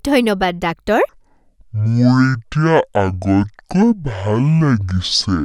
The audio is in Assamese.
ধন্যবাদ ডাক্তৰ! মোৰ এতিয়া আগতকৈ ভাল লাগিছে।